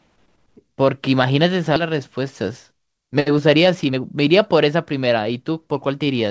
Porque imagínate saber las respuestas. Me gustaría, sí, me, me iría por esa primera. ¿Y tú por cuál te irías?